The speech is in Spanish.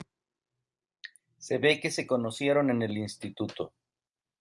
Se ve que se conocieron en el instituto.